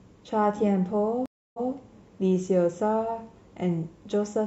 Chua Thian Poh Lee Seow Ser and Joseph